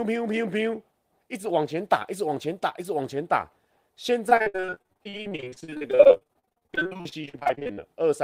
飘飘飘，一直往前打，一直往前打，一直往前打，现在呢，第一名是那个。跟露西去拍片的二三